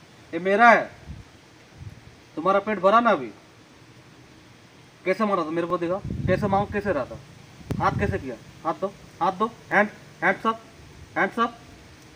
ये मेरा है तुम्हारा पेट भरा ना अभी कैसे मारा था मेरे को देखा कैसे मांग कैसे रहा था हाथ कैसे किया हाथ दो हाथ दो hand hands up hands up